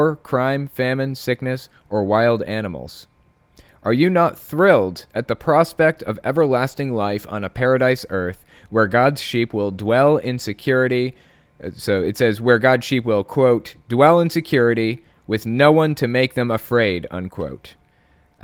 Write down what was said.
crime, famine, sickness, or wild animals. Are you not thrilled at the prospect of everlasting life on a paradise earth where God's sheep will dwell in security? Uh, so it says, where God's sheep will, quote, dwell in security with no one to make them afraid, unquote.